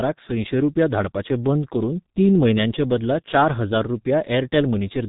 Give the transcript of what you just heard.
संयशें रुपया धाडपाचें बंद करून तीन म्हयन्यांचेबदला चार हजार रुपया ऍरटॅल मनीचेर